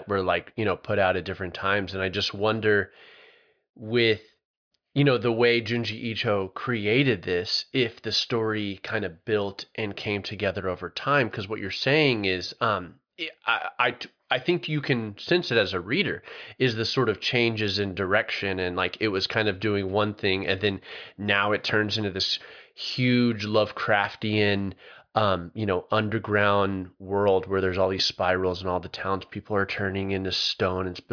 were like, you know, put out at different times. And I just wonder with, you know, the way Junji Ito created this, if the story kind of built and came together over time. Because what you're saying is, um, I, I, I think you can sense it as a reader is the sort of changes in direction and like it was kind of doing one thing and then now it turns into this huge Lovecraftian um, you know, underground world where there's all these spirals and all the townspeople are turning into stone. It's